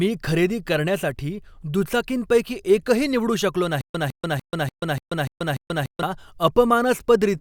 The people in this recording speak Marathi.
मी खरेदी करण्यासाठी दुचाकींपैकी एकही निवडू शकलो नाही, अपमानास्पदरीत्या